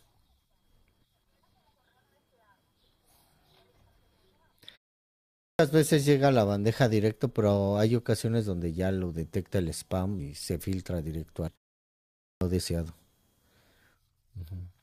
veces llega a la bandeja directo, pero hay ocasiones donde ya lo detecta el spam y se filtra directo no deseado.